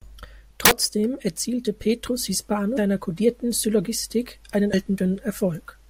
Trotzdem erzielte Petrus Hispanus seiner codierten Syllogistik einen anhaltenden Erfolg.